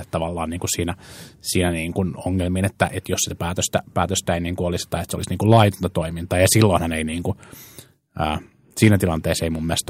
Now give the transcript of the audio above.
tavallaan niin kuin siinä, siinä niin kuin ongelmiin, että, että jos sitä päätöstä, päätöstä ei niin kuin olisi tai että se olisi niin kuin laitonta toimintaa ja silloin hän ei niin kuin, ää, siinä tilanteessa ei mun mielestä